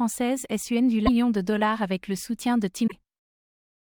française SUN du millions de dollars avec le soutien de Tim